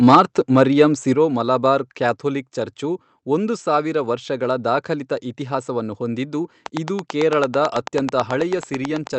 Marth Mariam Syro Malabar Catholic church ಒಂದು ಸಾವಿರ ವರ್ಷಗಳ ದಾಖಲಿತ ಇತಿಹಾಸವನ್ನು ಹೊಂದಿದ್ದು, ಇದು ಕೇರಳದ ಅತ್ಯಂತ ಹಳೆಯ ಸಿರಿಯನ್